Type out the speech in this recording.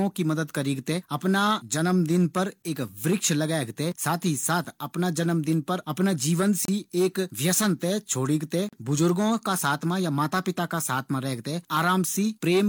की मदद करीक, एक पेड़ लगेक, जन्मदिन पर अफणु एक व्यसन छोड़ीक थें अफणा माता पिता और घर परिवार